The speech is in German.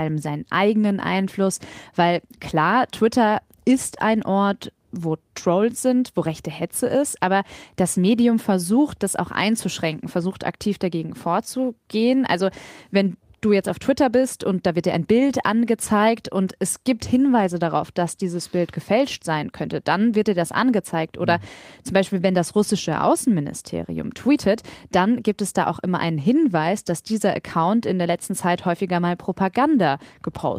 allem seinen eigenen Einfluss, weil klar, Twitter ist ein Ort, wo Trolls sind, wo rechte Hetze ist, aber das Medium versucht, das auch einzuschränken, versucht aktiv dagegen vorzugehen. Also wenn du jetzt auf Twitter bist und da wird dir ein Bild angezeigt und es gibt Hinweise darauf, dass dieses Bild gefälscht sein könnte, dann wird dir das angezeigt. Oder mhm. zum Beispiel, wenn das russische Außenministerium tweetet, dann gibt es da auch immer einen Hinweis, dass dieser Account in der letzten Zeit häufiger mal Propaganda gepostet